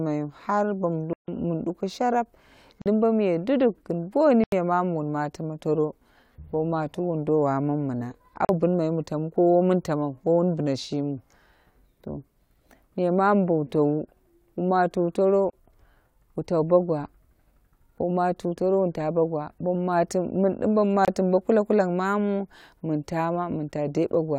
binmai har min duko sharap dum bomu ye duduk gin boni miya mamu wun matima toro, bou matiwu wun do wamamu mina au bin mi tamu ko wo min tamau, wo wun bina shimiu. To miya mamu bow dowu wu matuwo toro wu tau bo gwa bou matuwu toro wun ta bo gwa. Bom matimu, min dim bommu mati mu bo bala bala mamu min tama min ta debe gwa